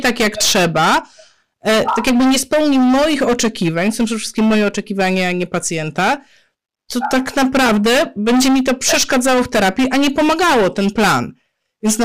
tak jak trzeba, e, tak jakby nie spełni moich oczekiwań, są przede wszystkim moje oczekiwania, a nie pacjenta, to tak naprawdę będzie mi to przeszkadzało w terapii, a nie pomagało ten plan. Więc